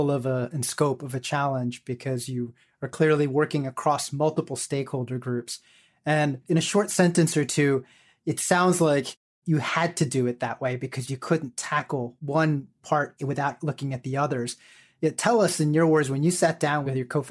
of a and scope of a challenge because you are clearly working across multiple stakeholder groups. And in a short sentence or two, it sounds like you had to do it that way because you couldn't tackle one part without looking at the others. Yet tell us in your words when you sat down with your